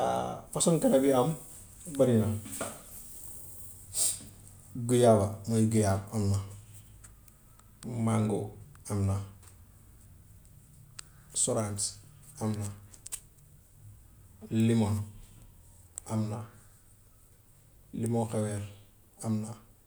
façon garab yi am bari na guyava mooy guyave am na, mango am na, soraas am na, limoŋ am na, limo xewer am na